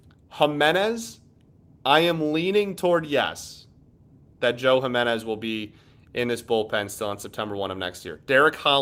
Jimenez, I am leaning toward yes that Joe Jimenez will be in this bullpen still on September 1 of next year. Derek